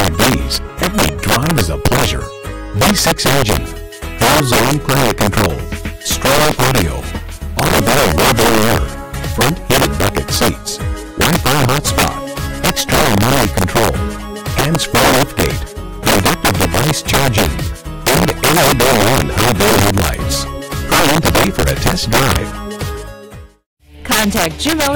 like these, every drive is a pleasure. V6 engine, dual zone climate control, streaming audio, auto dimming rearview mirror, front heated bucket seats, Wi-Fi hotspot, external memory control, hands-free liftgate, inductive device charging, and LED low and high beam headlights. Hurry in today for a test drive. Contact Jim Ellis